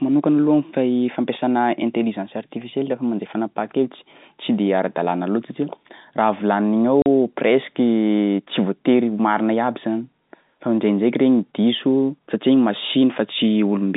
manokana aloha ny fahi- fampiasana intelligence artificielle lafa mandray fanapahan-kevitry, tsy de ara-dalÃ na loatry satria raha volanin'igny ao presque tsy voatery ho marina iaby zany fa ndraindraiky regny diso satria igny machiny fa tsy olombelo.